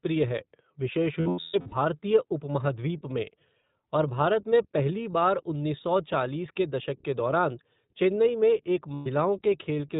है, विशेष रूप से भारतीय उपमहाद्वीप में, और भारत में पहली बार उन्नीस सौ चालीस के दशक के दौरान चेन्नई में एक महिलाओं के खेल के